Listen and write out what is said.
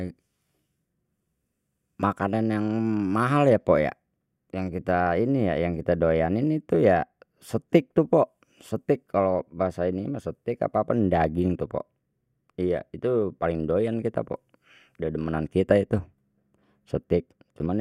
makanan yang mahal ya pok ya. yang kita ini ya yang kita doyanin itu ya steak tu pok, steak kalau bahasa ini mah steak apa pan daging tu pok iya, itu paling doyan kita pok dedemenan kita itu, steak cuman